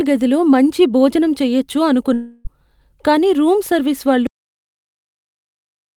గదిలో మంచి భోజనం చెయ్యొచ్చు అనుకున్నాను, కానీ రూమ్ సర్వీస్ వాళ్ళు